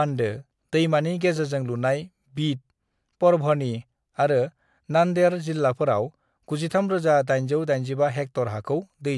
बान्दो, दैमानि गेजेरजों लुनाय, बीड, परभणी आरो नांदेड़ जिल्लाफोराव 93,885 हेक्टर हाखौ दै